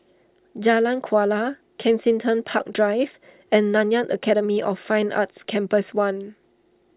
Jalan Kuala Kensington Park Drive and Nanyang Academy of Fine Arts Campus one